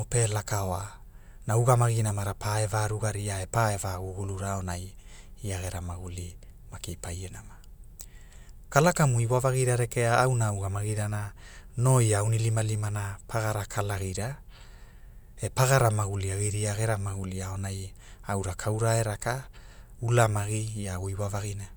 pe laka oa, na ugamagi namara pae va rugaria e pae va gugulara aonai ia gera maguli maki paie nama kala kamu iwavagi rekea auna a ugamagirana, no ia aunilimalimana, pagara kalagira, e pagara maguli agriria gera maguli aonai, aura kaura e raka, ulamagi lavuiwavagina,